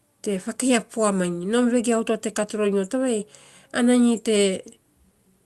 te faakai ya pua manyi. Nom vegiau to te kat ranyo tovei ana nyi te